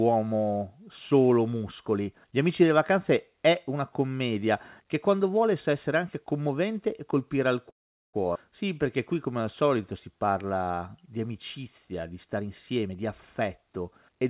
uomo solo muscoli. Gli amici delle vacanze è una commedia che quando vuole sa essere anche commovente e colpire al cuore. Sì, perché qui come al solito si parla di amicizia, di stare insieme, di affetto e